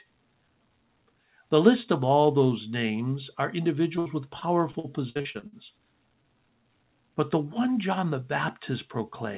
The list of all those names are individuals with powerful positions. But the one John the Baptist proclaims